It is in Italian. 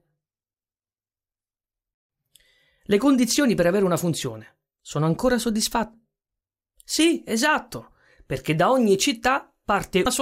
Le condizioni per avere una funzione. Sono ancora soddisfatte? Sì, esatto, perché da ogni città parte sola